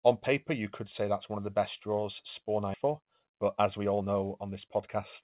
on paper, you could say that's one of the best draws Sbornaya for, but as we all know on this podcast,